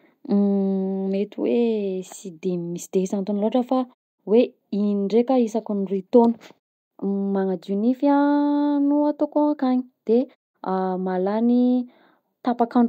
mety hoe sy de misy de isan-taogna loatra fa hoe indraika isakiny roy taogna, magnadio nify a no ataoko akagny de mahalany tapakandro